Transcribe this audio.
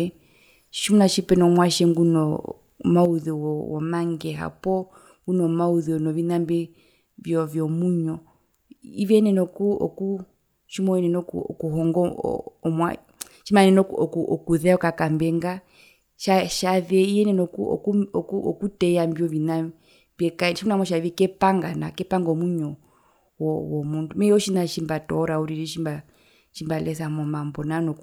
tjimuna tjipeno mwatje nguno mauzeu womangeha poo nguno mauzeu novina mbi vyo vyomwinyo veyenena oku oku tjimwenene okuhonga oo omwatje tjimaenen oku oku okuzeya okakambe nga tjazeye iyenena okuteya imbio vina tjimuna motja kepaga nao kepanga omwinyo womundu mehee otjina tjimbatoora uriri tjimbalesa mombambo nao